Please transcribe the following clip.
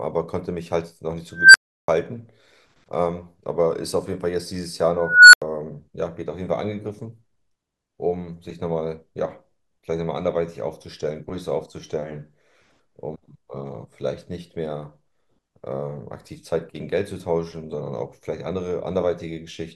aber konnte mich halt noch nicht so entfalten. Ähm, aber ist auf jeden Fall jetzt dieses Jahr ähm, ja, geht auf jeden Fall angegriffen, um sich nochmal, ja, vielleicht nochmal anderweitig aufzustellen, größer aufzustellen, um äh, vielleicht nicht mehr äh, aktiv Zeit gegen Geld zu tauschen, sondern auch vielleicht andere anderweitige Geschichten.